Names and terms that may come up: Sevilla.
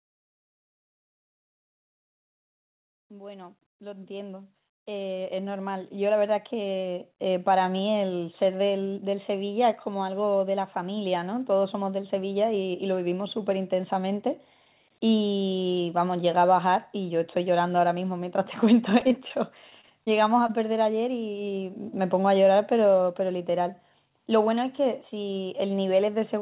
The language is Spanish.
Bueno, lo entiendo. Eh, es normal. Yo la verdad es que eh, para mí el ser del, del Sevilla es como algo de la familia, ¿no? Todos somos del Sevilla y, y lo vivimos súper intensamente. Y vamos, llega a bajar y yo estoy llorando ahora mismo mientras te cuento esto. Llegamos a perder ayer y me pongo a llorar, pero, pero literal. Lo bueno es que si el nivel es de segunda